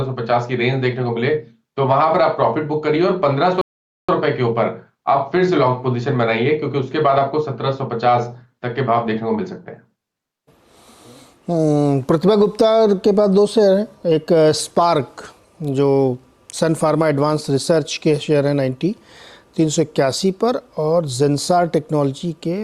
1450 की रेंज देखने को मिले तो वहां पर आप प्रॉफिट बुक करिए और पंद्रह सौ रुपए के ऊपर आप फिर से लॉन्ग पोजिशन बनाइए क्योंकि उसके बाद आपको 1750 तक के भाव देखने को मिल सकते हैं हम्म, प्रतिभा गुप्ता के पास दो शेयर हैं एक स्पार्क uh, जो सन फार्मा एडवांस रिसर्च के शेयर हैं नाइन्टी 381 पर और जेंसार टेक्नोलॉजी के